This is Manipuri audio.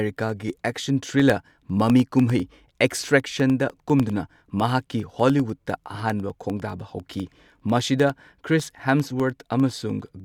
ꯑꯃꯦꯔꯤꯀꯥꯒꯤ ꯑꯦꯛꯁꯟ ꯊ꯭ꯔꯤꯂꯔ ꯃꯃꯤꯀꯨꯝꯍꯩ ꯑꯦꯛꯁꯇ꯭ꯔꯦꯛꯁꯟꯗ ꯀꯨꯝꯗꯨꯅ ꯃꯍꯥꯛꯀꯤ ꯍꯣꯂꯤꯋꯨꯗꯇ ꯑꯍꯥꯟꯕ ꯈꯣꯡꯗꯥꯕ ꯍꯧꯈꯤ꯫ ꯃꯁꯤꯗ ꯀ꯭ꯔꯤꯁ ꯍꯦꯝꯁꯋꯔꯊ ꯑꯃꯁꯨꯡ